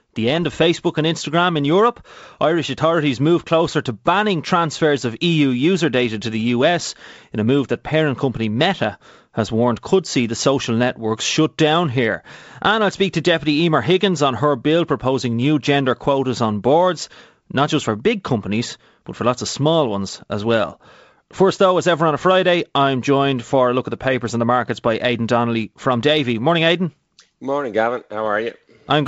the end of Facebook and Instagram in Europe. Irish authorities move closer to banning transfers of EU user data to the US in a move that parent company Meta has warned could see the social networks shut down here. And I'll speak to Deputy Emer Higgins on her bill proposing new gender quotas on boards, not just for big companies, but for lots of small ones as well. First, though, as ever on a Friday, I'm joined for a look at the papers and the markets by Aidan Donnelly from Davy. Morning, Aidan. Morning, Gavin. How are you? I'm